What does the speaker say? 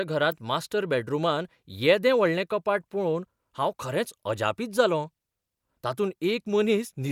घरांत मास्टर बॅडरुमांत येदें व्हडलें कपाट पळोवन हांव खरेंच अजापीत जालों, तातूंत एक मनीस